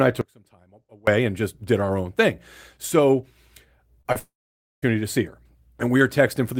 I took away and just did our own thing. So I opportunity to see her. And we are texting for the